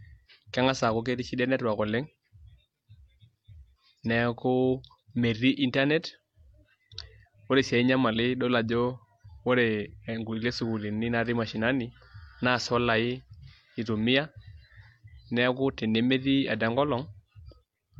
keng'as aaku ketii shida e network oleng' neeku metii internet, ore sii ai nyamali idol ajo ore nkulie sukuulini naatii mashinani naa solai itumia neeku tenemetii ade enkolong'